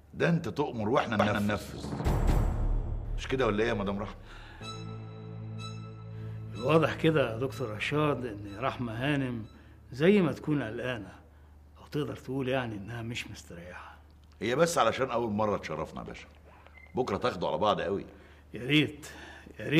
ده انت تؤمر واحنا ننفذ مش كده ولا ايه يا مدام رحمة؟ الواضح كده يا دكتور رشاد ان رحمة هانم زي ما تكون قلقانة او تقدر تقول يعني انها مش مستريحة هي بس علشان اول مره تشرفنا يا باشا بكره تاخدوا على بعض قوي يا ريت يا